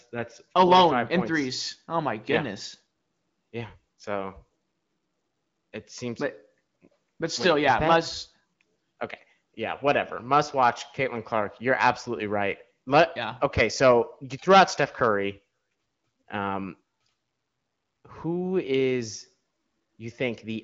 that's alone in threes. Oh my goodness. Yeah. yeah. So it seems But but still, wait, yeah, that... must Okay. Yeah, whatever. Must watch Caitlin Clark. You're absolutely right. Let, yeah. Okay, so you threw out Steph Curry. Um who is you think the